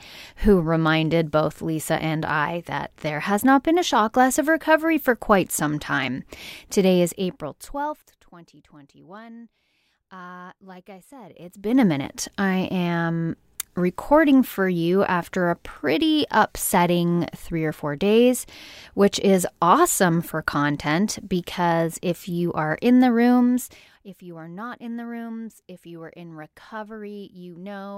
who reminded both Lisa and I that there has not been a shot glass of recovery for quite some time. Today is April 12th, 2021. Uh, like I said, it's been a minute. I am recording for you after a pretty upsetting three or four days, which is awesome for content because if you are in the rooms, if you are not in the rooms, if you are in recovery, you know